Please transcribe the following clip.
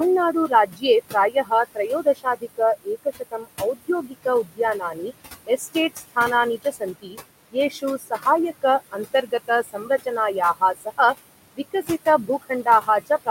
तमिल्नाडु राज्ये प्रायः त्रयोदशाधिक एकशतं औद्योगिक उद्यानानि, एस्टेट् स्थानानि च सन्ति, येषु सहायक अन्तर्गत संरचनायाः सह विकसित भूखण्डाः च प्राप्यन्ते।